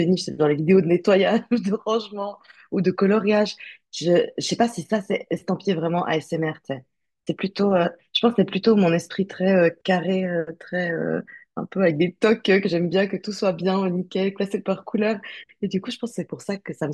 niche, c'est dans les vidéos de nettoyage, de rangement ou de coloriage. Je, je sais pas si ça, c'est estampillé vraiment ASMR, tu sais. C'est plutôt, euh, je pense que c'est plutôt mon esprit très euh, carré, euh, très, euh, un peu avec des tocs euh, que j'aime bien, que tout soit bien, nickel, classé par couleur. Et du coup, je pense que c'est pour ça que ça me